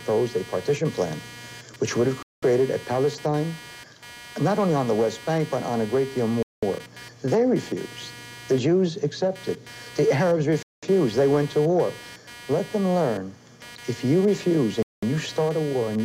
proposed a partition plan, which would have created a Palestine, not only on the West Bank, but on a great deal more. They refused. The Jews accepted. The Arabs refused. They went to war. Let them learn if you refuse and you start a war and